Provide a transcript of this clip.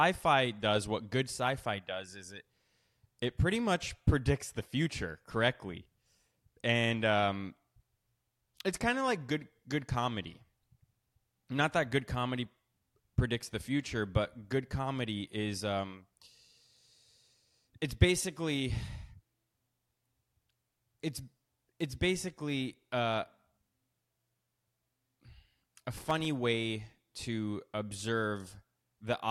sci-fi does, what good sci-fi does, is it it pretty much predicts the future correctly, and um, it's kind of like good good comedy. Not that good comedy predicts the future, but good comedy is um, it's basically it's it's basically uh, a funny way to observe the